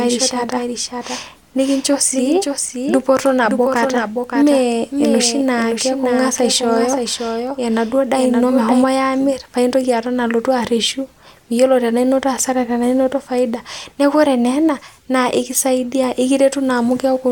aunisho tenkae rishata nikincho sii dupoto nabo kata ime enoshi keku ing'as aishooyo enaduo daa ino mehomoi amirr paintoki aton alotu arreshu miyiolo tanaa inoto faida tanaa inoto asara neku ore naa ena naa ikisaidia ikiretu naa amu keeku